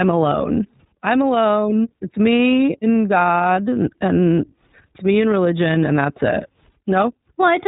alone. I'm alone. It's me and God and, and it's me and religion and that's it. No? Well, it